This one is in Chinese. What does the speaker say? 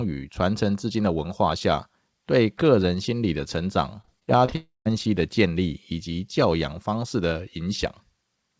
与传承至今的文化下，对个人心理的成长、家庭关系的建立以及教养方式的影响。